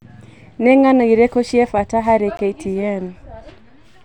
Nĩ ng'ano irĩkũ cia bata harĩ k. t. n.